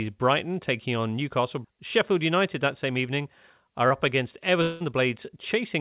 Brighton taking on Newcastle, Sheffield United that same evening are up against Everton, the Blades chasing